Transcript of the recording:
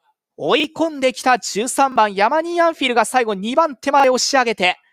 追い込んできた13番ヤマニー・アンフィルが最後2番手まで押し上げて